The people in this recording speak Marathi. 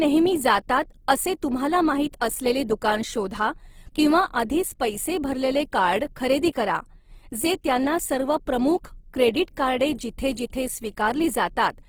नेहमी जातात असे तुम्हाला माहित असलेले दुकान शोधा किंवा आधीच पैसे भरलेले कार्ड खरेदी करा, जे त्यांना सर्व प्रमुख क्रेडिट कार्डे जिथे जिथे स्वीकारली जातात